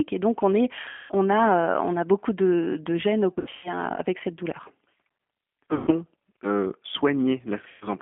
et donc on est, on a, euh, on a beaucoup de, de au quotidien avec cette douleur. Peut-on euh, soigner la sclérose en